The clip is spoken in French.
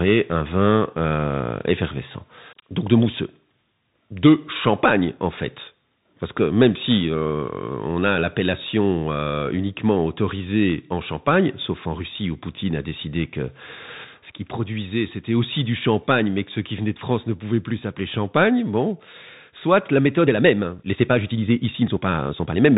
j'aurai un vin euh, effervescent. Donc de mousseux. De champagne, en fait. Parce que même si euh, on a l'appellation uniquement autorisée en Champagne, sauf en Russie où Poutine a décidé que ce qui produisait, c'était aussi du champagne, mais que ce qui venait de France ne pouvait plus s'appeler champagne, bon, soit la méthode est la même. Les cépages utilisés ici ne sont pas, les mêmes, mais